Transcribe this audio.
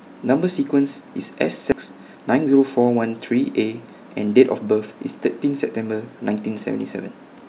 Number sequence IS S seven six nine Zero four one three A and Date of birth IS thirteen September nineteen seventy seven